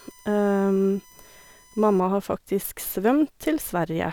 Mamma har faktisk svømt til Sverige.